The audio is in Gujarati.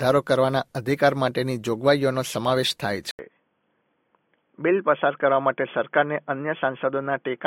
વધારો કરવાના અધિકાર માટેની જોગવાઈઓનો સમાવેશ થાય છે બિલ પસાર કરવા માટે સરકારને અન્ય સાંસદોના ટેકાની